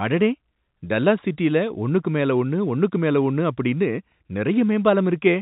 அடடே! டல்லாஸ் சிட்டில ஒன்னுக்கு மேல ஒன்னு ஒன்னுக்கு மேல ஒன்னு அப்படின்னு நறைய மேம்பாலம் இருக்கே!